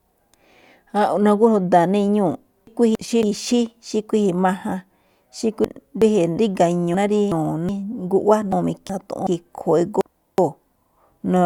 nagua juda̱a̱n ná iñúu̱. Xí kuíje̱ ixí, xí kuíje̱ majan, xí kuíje̱, ríga̱ ñu̱u̱ ná rí guꞌwá na̱thúu̱n máꞌ ikhín ekhoo egóo̱,